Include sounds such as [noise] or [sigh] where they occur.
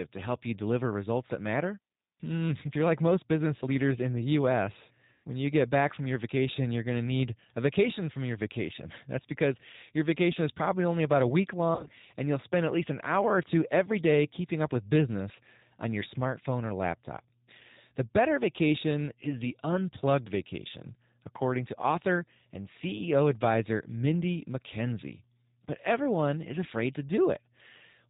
to help you deliver results that matter? Mm, if you're like most business leaders in the US, when you get back from your vacation, you're going to need a vacation from your vacation. [laughs] That's because your vacation is probably only about a week long, and you'll spend at least an hour or two every day keeping up with business on your smartphone or laptop. The better vacation is the unplugged vacation, according to author and CEO advisor Mindy McKenzie. But everyone is afraid to do it.